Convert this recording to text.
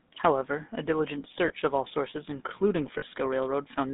However a diligent search of all sources including Frisco Railroad, found